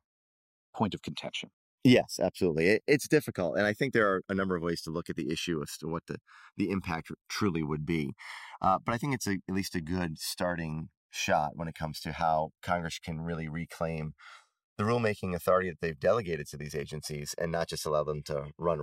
point of contention. Yes, absolutely. It, it's difficult. And I think there are a number of ways to look at the issue as to what the, the impact truly would be. Uh, but I think it's a, at least a good starting shot when it comes to how Congress can really reclaim the rulemaking authority that they've delegated to these agencies and not just allow them to run